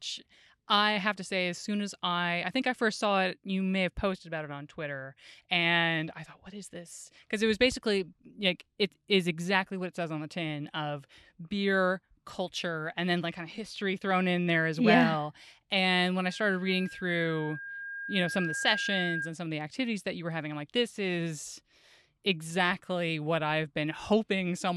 Which I have to say, as soon as I, I think I first saw it, you may have posted about it on Twitter, and I thought, what is this? Because it was basically like it is exactly what it says on the tin of beer culture, and then like kind of history thrown in there as well. Yeah. And when I started reading through, you know, some of the sessions and some of the activities that you were having, I'm like, this is exactly what I've been hoping someone